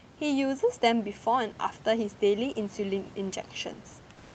he uses them before and after his daily insulin injections